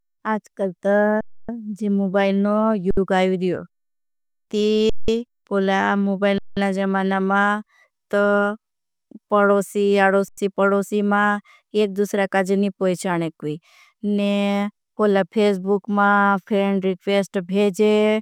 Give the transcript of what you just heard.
अच्कल ता जी मुबाईन नो यूगाई विडियो ती पोला मुबाईन ना जमाना। मा तो पड़ोसी आड़ोसी पड़ोसी मा एक दूसरा काजे नी पहिचाने कुई। ने पोला फेस्बुक मा फ्रेंड रिक्वेस्ट भेजे